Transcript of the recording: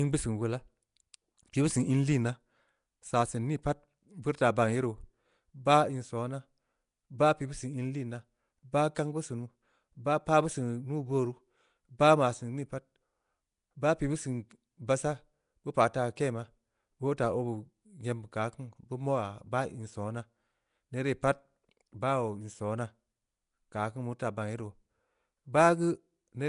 nying beu siin wola, pii beu siin in liinaa. saa seun nii pt. beu teu taa ban ye roo. bah in sona, bah pii beu seun in liinaa, bah kang beu sunu, bah pah beu seun nuubooruu, bah maa seun nii pat, bah pii beu seun bassaah, beu pah taa keu kena. woo taa oo beh nyem keu aah kiin. beu moya bah, bah in sona. nere pat, bah oo in sona. keu aah kiin meu teu baan ye roo. bah geu, ner